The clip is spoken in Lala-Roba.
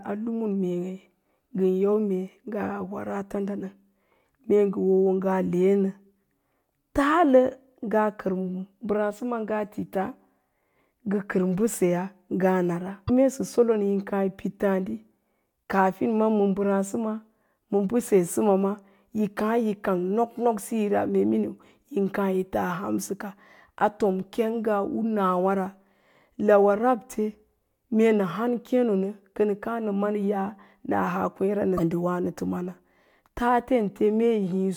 a humu mee ngən yau mee ngə waraa tanda ɗáán mee ngə wo wo'ngaa le'e nə, taalə ngə kər mbəráásəma ngaa ti ta, ngə kər mbəseyaa ngaa nara, mee sə solon yin káá yi piɗ tááɗi kaafin ma mbəráásə ma ma mbəseyaa səma yi káá yi kang nok nok siyora mee yin káá yi taa hansəka, a tom. keng ngaa u nawara, awo rabte me han kéenoŋ, kənə káá nə ma ya'a na haa kwééa nə ndə wáánəto maana, tatente mee yi híí